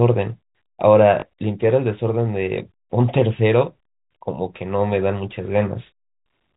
desorden. Ahora, limpiar el desorden de un tercero, como que no me dan muchas ganas.